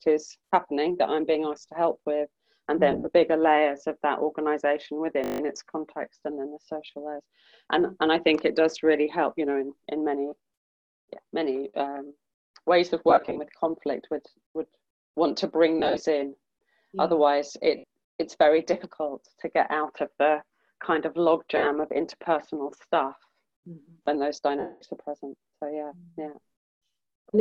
is happening that I'm being asked to help with, and then the bigger layers of that organization within its context, and then the social layers. And, and I think it does really help, you know, in, in many, yeah, many um, ways of working with conflict would, would want to bring those in. Yeah. Otherwise, it, it's very difficult to get out of the kind of logjam of interpersonal stuff mm-hmm. when those dynamics are present so yeah mm. yeah and